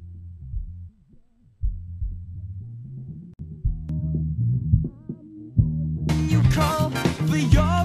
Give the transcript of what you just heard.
Call for your